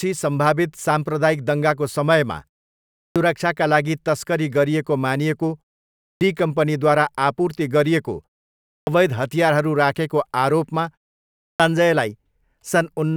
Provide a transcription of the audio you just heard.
सम्भावित साम्प्रदायिक दङ्गाको समयमा सुरक्षाका लागि तस्करी गरिएको मानिएको डी कम्पनीद्वारा आपूर्ति गरिएको अवैध हतियारहरू राखेको आरोपमा सञ्जयलाई सन्